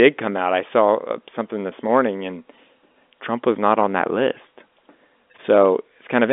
did come out. I saw uh, something this morning and Trump was not on that list. So, it's kind of